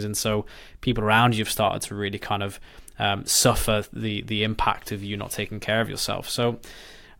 And so people around you have started to really kind of um, suffer the the impact of you not taking care of yourself. So